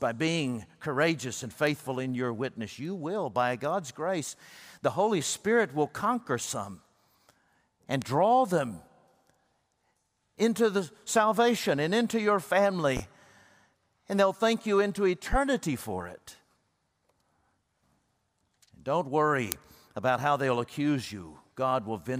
by being courageous and faithful in your witness, you will, by God's grace, the Holy Spirit will conquer some and draw them into the salvation and into your family and they'll thank you into eternity for it. And don't worry about how they'll accuse you. God will